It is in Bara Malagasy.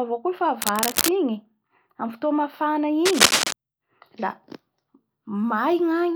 avao koa ny fahavaratsy igny la may gnagny